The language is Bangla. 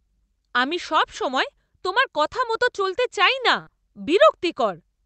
আমি সবসময় তোমার কথা মতো চলতে চাই না। বিরক্তিকর।